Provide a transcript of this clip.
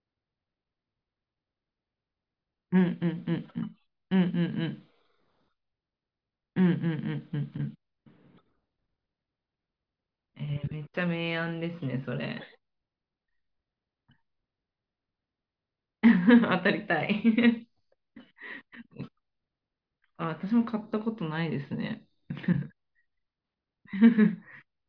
うんうんうんうん。うんうんうん。うんうんうんうんうんうんえーめっちゃ明暗ですね、それ。当たりたい あ、私も買ったことないですね。